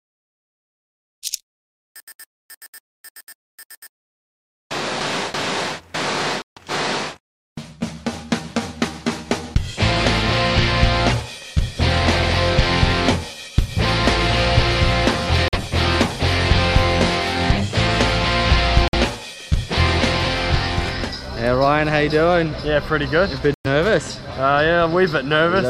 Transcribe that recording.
Ryan, how you doing? Yeah, pretty good. You're a bit nervous? Uh, yeah, a wee bit nervous. A